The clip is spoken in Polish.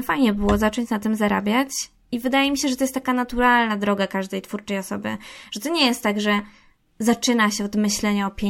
fajnie było zacząć na tym zarabiać. I wydaje mi się, że to jest taka naturalna droga każdej twórczej osoby, że to nie jest tak, że zaczyna się od myślenia o